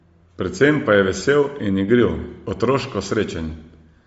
Predvsem pa je vesel in igriv, otroško srečen.